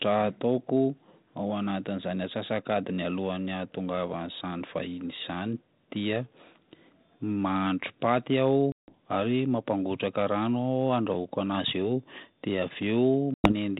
ataoko ao anatin'izany antsasak'adiny alohany antongavan'izany vahiny izany dia mahandro paty aho ary mampangotraka rano andrahoko an'azy eo, de avy eo manendy